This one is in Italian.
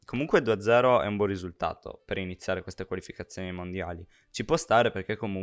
comunque 2-0 è un buon risultato per iniziare queste qualificazioni mondiali. Ci può stare perché comunque